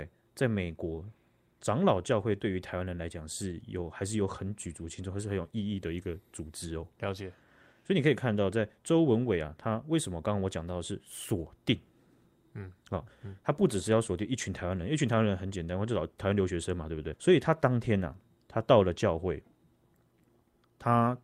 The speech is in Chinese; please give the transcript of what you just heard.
在美国，长老教会对于台湾人来讲是有还是有很举足轻重，还是很有意义的一个组织哦。了解。所以你可以看到，在周文伟啊，他为什么？刚刚我讲到是锁定，嗯，啊，他不只是要锁定一群台湾人，一群台湾人很简单，我就找台湾留学生嘛，对不对？所以他当天呢，他到了教会，他